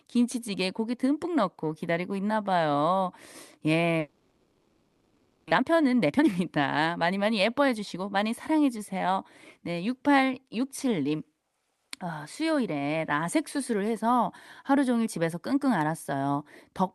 또김치찌개 고기 듬뿍 넣고 기다리고 있나 봐요. 예. 남편은 내 편입니다. 많이 많이 예뻐해 주시고 많이 사랑해 주세요. 네, 6867님. 아, 수요일에 라섹 수술을 해서 하루 종일 집에서 끙끙 앓았어요.